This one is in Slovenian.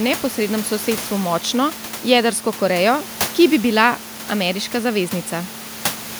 neposrednem sosedstvu močno, jedrsko Korejo, ki bi bila ameriška zaveznica.